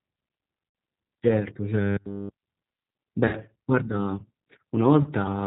certo, certo. Beh, guarda, una volta